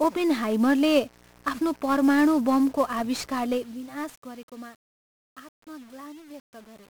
ओपेनहाइमरले आफ्नो परमाणु बमको आविष्कारले विनाश गरेकोमा आत्मग्लानी व्यक्त गरे।